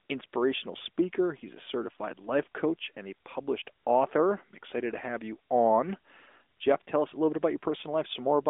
inspirational speaker. He's a certified life coach and a published author. I'm excited to have you on. Jeff, tell us a little bit about your personal life, some more